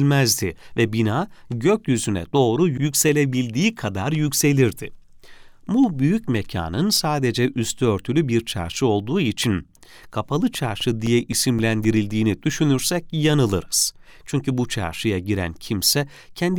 edilmezdi ve bina gökyüzüne doğru yükselebildiği kadar yükselirdi. Bu büyük mekanın sadece üstü örtülü bir çarşı olduğu için kapalı çarşı diye isimlendirildiğini düşünürsek yanılırız. Çünkü bu çarşıya giren kimse kendini